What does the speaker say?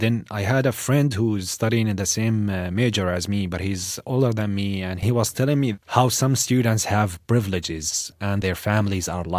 then I had a friend who's studying in the same uh, major as me, but he's older than me, and he was telling me how some students have privileges and their families are